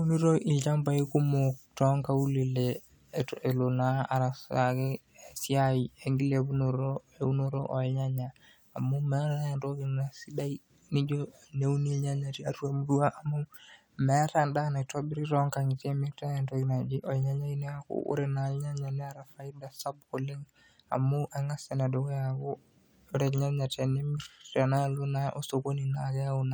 Keunitoi ilchampai kumok toonkaulele eloo naa arasaki esiai enkilepunoto eunoto ornyanya amu meeta siininye entoki sidai naijo teneuni irnyanya tiatua ang, meetai endaa naitobiri toonkangitie meetai entoki naji ornyanyai, Niaku naa ore ornyanyai neeta faida sapuk oleng amu engas enedukuyia aaku wore irnyanya tenimir tenaalo naa osokoni, naa keyau